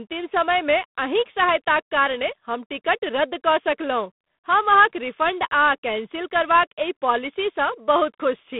अन्तिम समयमे अहींक सहायताक कारणे हम टिकट रद्द कऽ सकलहुँ, हम अहाँक रिफन्ड आ कैन्सिल करबाक एहि पॉलिसीसँ बहुत खुस छी।